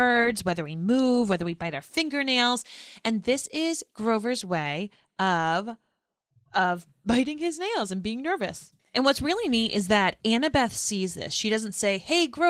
words, whether we move, whether we bite our fingernails, and this is Grover's way of of biting his nails and being nervous. And what's really neat is that Annabeth sees this. She doesn't say, Hey, Grover,